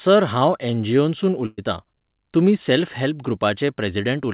Sir हांव एनजीओनसून उलयतां. तुमी सॅल्फ हॅल्प ग्रुपाचे प्रॅजिडण्ट